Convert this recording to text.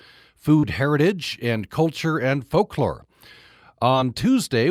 food heritage and culture and folklore. On Tuesday,